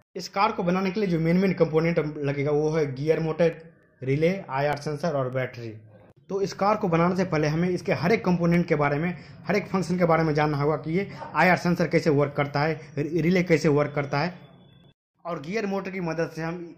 इस कार को बनाने के लिए जो मेन मेन कंपोनेंट लगेगा वो है gear motor relay IR sensor और बैटरी तो इस कार को बनाने से पहले हमें इसके हर एक कंपोनेंट के बारे में हर एक फंक्शन के बारे में जानना होगा कि ये आईआर सेंसर कैसे वर्क करता है रिले कैसे वर्क करता है और गियर मोटर की मदद से हम